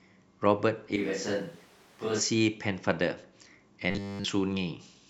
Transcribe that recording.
Robert Ibbetson Percy Pennefather and Lim Soo Ngee